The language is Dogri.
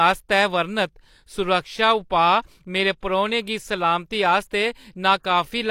आस्तै बर्णत सुरक्षा पुआऽ मेरे परौह्‌नें दी सलामती आस्तै नाकाफी